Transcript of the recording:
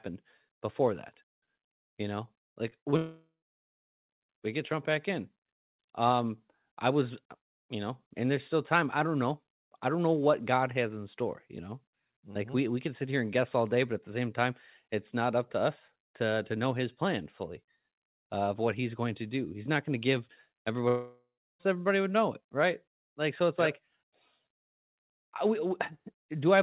happen before that. You know, like when we get Trump back in um, I was, uh, you know, and there's still time. I don't know. I don't know what God has in store, you know. Mm-hmm. Like we we could sit here and guess all day, but at the same time, it's not up to us to to know his plan fully uh, of what he's going to do. He's not going to give everybody everybody would know it, right? Like so it's yeah. like I, we, do I